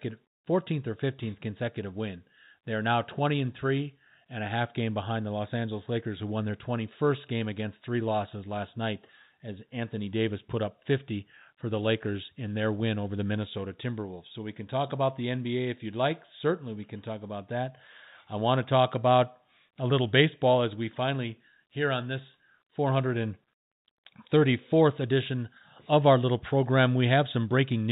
14th or 15th consecutive win. They are now 20 and 3 and a half game behind the Los Angeles Lakers who won their 21st game against three losses last night as Anthony Davis put up 50 for the Lakers in their win over the Minnesota Timberwolves. So we can talk about the NBA if you'd like. Certainly we can talk about that. I want to talk about a little baseball as we finally here on this 400 and 34th edition of our little program, we have some breaking